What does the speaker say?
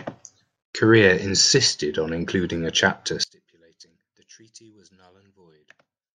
Korea insisted on including a chapter stipulating "The treaty was null and void".